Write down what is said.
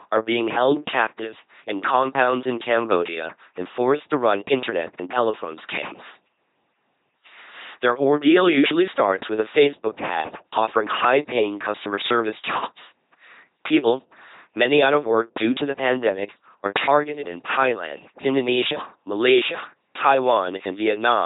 are being held captive in compounds in Cambodia and forced to run internet and telephone scams. Their ordeal usually starts with a Facebook ad offering high paying customer service jobs. People, many out of work due to the pandemic, are targeted in Thailand, Indonesia, Malaysia, Taiwan, and Vietnam,